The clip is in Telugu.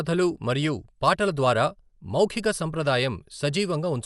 కథలు మరియు పాటల ద్వారా మౌఖిక సంప్రదాయం సజీవంగా